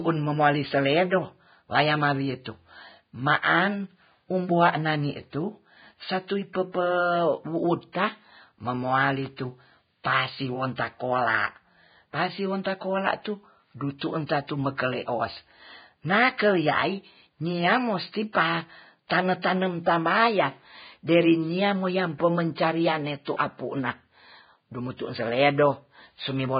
momuali seledo layem mawitu ma an umbua nanitu satui pepe wu u'ta mamolaetu pasi onta kola pasi wonta kolatu dutu tatumakele owas nakelia ai nia musti pa tanem-tanem tamaiya deri niamoyampo mencaritu apu na dumutu seledo sumi